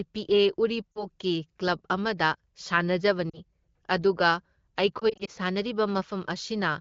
ꯄꯤ A ꯎꯔꯤꯄꯣꯛꯀꯤ club ꯑꯃꯗ ꯁꯥꯅꯖꯕꯅꯤ, ꯑꯗꯨꯒ ꯑꯩꯈꯣꯏꯒꯤ ꯁꯥꯟꯅꯔꯤꯕ ꯃꯐꯝ ꯑꯁꯤꯅ